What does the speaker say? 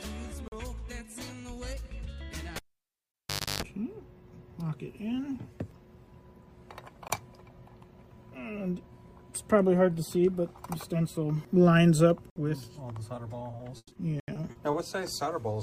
lock it in. And it's probably hard to see, but the stencil lines up with all the solder ball holes. Yeah. Now, what size solder balls